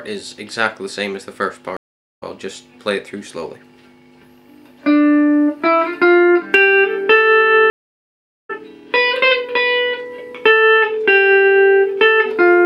is exactly the same as the first part, I'll just play it through slowly.